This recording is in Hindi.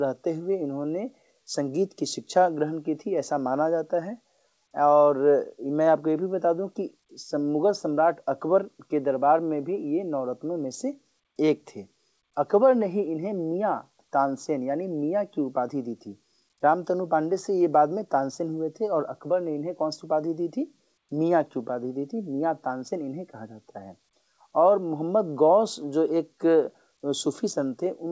रहते हुए इन्होंने संगीत की शिक्षा ग्रहण की थी ऐसा माना जाता है और मैं आपको ये भी बता दूं कि मुगल सम्राट अकबर के दरबार में भी ये नवरत्नों में से एक थे अकबर ने ही इन्हें मियाँ तानसेन यानी मियाँ की उपाधि दी थी रामतनु पांडे से ये बाद में तानसेन हुए थे और अकबर ने इन्हें कौन सी उपाधि दी थी मियाँ की उपाधि दी थी मियाँ तानसेन इन्हें कहा जाता है और मोहम्मद गौस जो एक सूफी संत थे